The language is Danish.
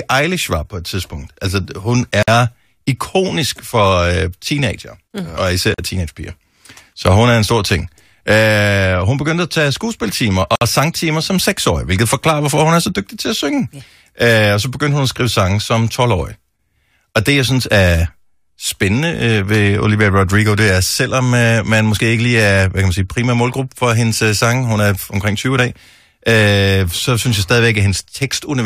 Eilish var på et tidspunkt. Altså, hun er ikonisk for øh, teenager, mm. og især teenagepiger. Så hun er en stor ting. Øh, hun begyndte at tage skuespiltimer og sangtimer som 6-årig, hvilket forklarer, hvorfor hun er så dygtig til at synge. Yeah. Øh, og så begyndte hun at skrive sange som 12-årig. Og det, jeg synes er spændende øh, ved Olivia Rodrigo, det er, selvom øh, man måske ikke lige er hvad kan man sige, primær målgruppe for hendes øh, sang, hun er omkring 20 i dag, øh, så synes jeg stadigvæk, at hendes tekstunivers